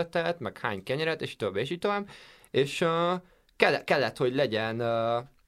meg hány kenyeret, és több, és így tovább. És uh, kellett, kellett, hogy legyen uh,